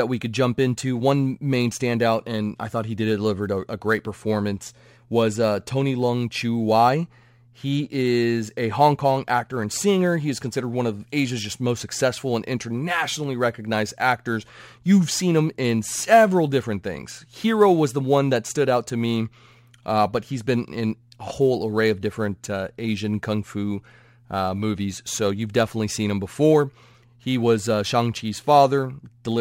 that we could jump into. One main standout, and I thought he did delivered a, a great performance, was uh, Tony Leung Chiu-wai. He is a Hong Kong actor and singer. He is considered one of Asia's just most successful and internationally recognized actors. You've seen him in several different things. Hero was the one that stood out to me, uh, but he's been in a whole array of different uh, Asian kung fu uh, movies, so you've definitely seen him before. He was uh, Shang-Chi's father, delivered